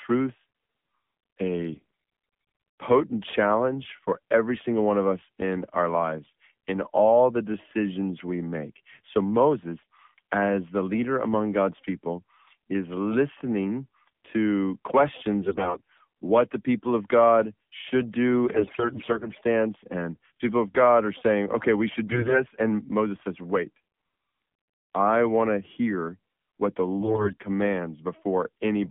truth, a potent challenge for every single one of us in our lives, in all the decisions we make. So, Moses, as the leader among God's people, is listening to questions about what the people of God should do in a certain circumstance. And people of God are saying, okay, we should do this. And Moses says, wait, I want to hear what the Lord commands before